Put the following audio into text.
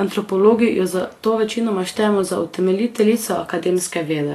antropologi jo zato večinoma štejemo za utemeljiteljico akademske vede.